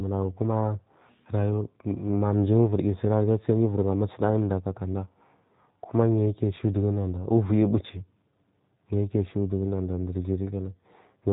imunagu kuma rayu mamjigu ivuri yu ivuri ga musɗagu ɗakaknada kuma niyu ki shadugu nanda uvuyi ubidhi niyu ki shu dugu naɗa shikman dun gri